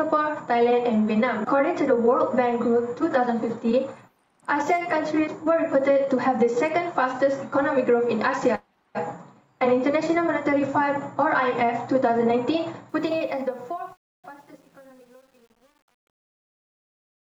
Singapore, Thailand, and Vietnam. According to the World Bank Group 2015, ASEAN countries were reported to have the second fastest economic growth in Asia, an International Monetary Fund or IMF 2019 putting it as the fourth fastest economic growth in the world after China, the